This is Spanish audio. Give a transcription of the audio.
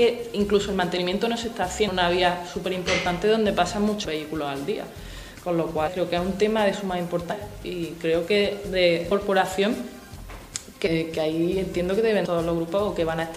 que incluso el mantenimiento no se está haciendo una vía súper importante donde pasan muchos vehículos al día. Con lo cual eh, creo que es un tema de suma importancia y creo que de, corporación, que, ahí entiendo que deben todos los grupos o que van a estar